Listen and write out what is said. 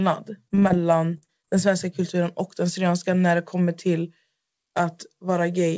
skillnad mellan den svenska kulturen och den syrianska när det kommer till att vara gay,